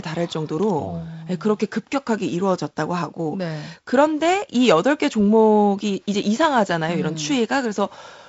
달할 정도로 어. 예, 그렇게 급격하게 이루어졌다고 하고 네. 그런데 이 여덟 개 종목이 이제 이상하잖아요. 이런 음. 추이가 그래서